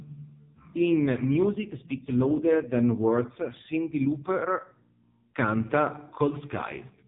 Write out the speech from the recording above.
In "Music Speak Louder Than Words" Cyndi Lauper canta "Cold Sky".